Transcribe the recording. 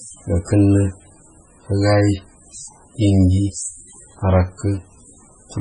gakəuna həgai hinji arakə